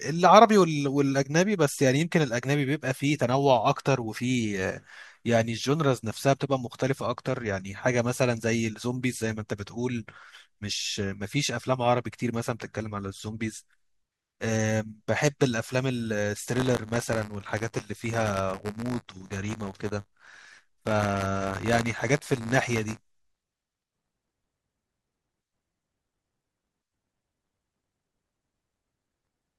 العربي وال- والاجنبي بس يعني يمكن الاجنبي بيبقى فيه تنوع اكتر وفيه آه، يعني الجونرز نفسها بتبقى مختلفة أكتر يعني حاجة مثلا زي الزومبيز زي ما أنت بتقول مش مفيش أفلام عربي كتير مثلا بتتكلم على الزومبيز آم، بحب الافلام الستريلر مثلا والحاجات اللي فيها غموض وجريمه وكده ف يعني حاجات في الناحيه دي